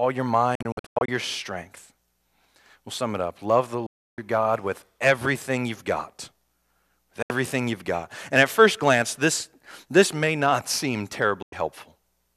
all your mind, and with all your strength. We'll sum it up. Love the your God with everything you've got. With everything you've got. And at first glance, this, this may not seem terribly helpful.